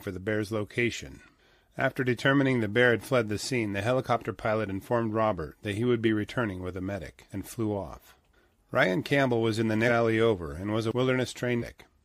for the bear's location. After determining the bear had fled the scene, the helicopter pilot informed Robert that he would be returning with a medic and flew off. Ryan Campbell was in the next valley over and was a wilderness trained medic.